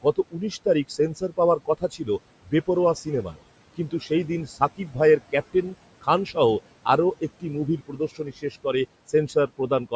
গত উনিশ তারিখ সেন্সর পাওয়ার কথা ছিল বেপরোয়া সিনেমার৷ কিন্তু সেইদিন শাকিব ভাইয়ের ক্যাপ্টেন খানসহ আরো একটি মুভির প্রদর্শনী শেষ করে সেন্সর প্রদান